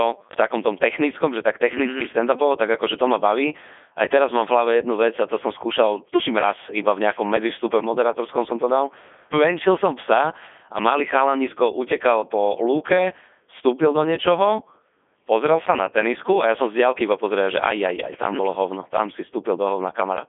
to v takom tom technickom, že tak technicky mm-hmm. stand-upovo, tak akože to ma baví. Aj teraz mám v hlave jednu vec a to som skúšal, tuším raz, iba v nejakom medzivstupe moderátorskom som to dal. Venčil som psa a malý chalanisko utekal po lúke, vstúpil do niečoho, pozrel sa na tenisku a ja som z diaľky iba pozrel, že aj, aj, aj, tam bolo mhm. hovno, tam si vstúpil do hovna kamarát